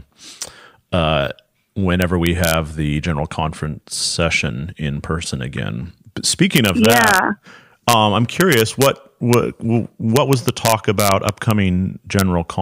uh, whenever we have the general conference session in person again. But speaking of yeah. that, um, I'm curious what what what was the talk about upcoming general